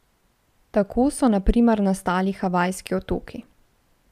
Tako so na primer nastali Havajski otoki.